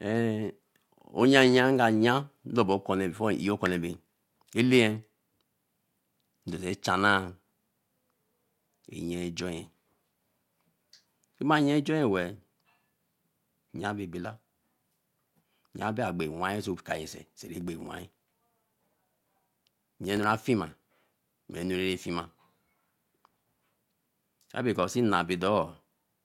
Oyanya ga nye dobo okane before ami yi okone be elẽye do re chanãã nye joi ami mãã nya joi we nya be beẽla nya agbe wai so kaye serẽẽ gbe wai nye nno ra fima meẽ enu ra fimo abe ko si nna bã dõõ